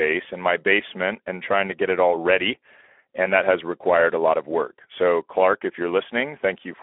space in my basement and trying to get it all ready. And that has required a lot of work. So, Clark, if you're listening, thank you